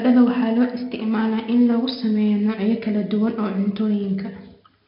Baradhada waxaa loo isticmaalaa in lagu sameeyo noocyo kala duwan oo cuntooyinka.